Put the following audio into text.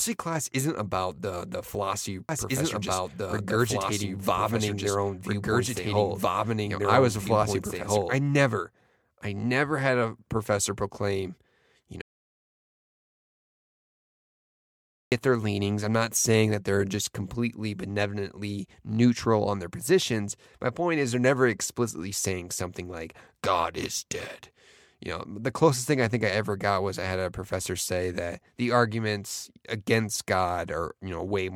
class isn't about the the philosophy professor just regurgitating, vomiting their own viewpoints they hold. You know, I was a philosophy professor. I never, I never had a professor proclaim, you get their leanings. I'm not saying that they're just completely benevolently neutral on their positions. My point is they're never explicitly saying something like God is dead you know, the closest thing I think I ever got was I had a professor say that the arguments against God are, you know, way